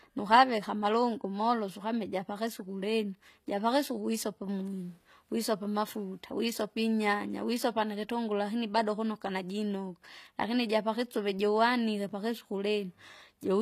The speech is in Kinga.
nuhavika amalungu molosu ukami ijapakisuku lino, japakisuku wisope umwinyo, wisope amafuta, wisope inyanya, wisopa nikitunguru lakini bado kuno kanajinoka, lakini ijapakisuvi juwanike pakisuku lino.